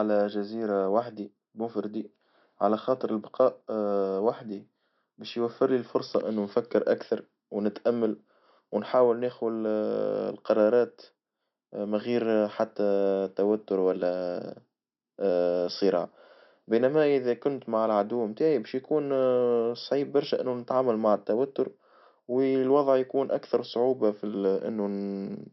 على جزيرة وحدي، مفردي على خاطر البقاء وحدي، باش يوفر لي الفرصة إنو نفكر أكثر ونتأمل، ونحاول ناخل القرارات من غير حتى توتر والا صراع، بينما إذا كنت مع العدو متاعي باش يكون صعيب برشا إنو نتعامل مع التوتر، والوضع يكون أكثر صعوبة في إنو